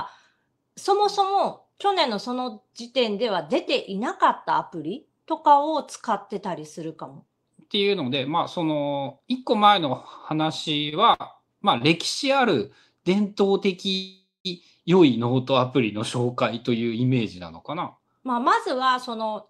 そもそも去年のその時点では出ていなかったアプリとかを使ってたりするかも。っていうので、まあその、一個前の話は、まあ歴史ある伝統的良いノートアプリの紹介というイメージなのかな。まあまずはその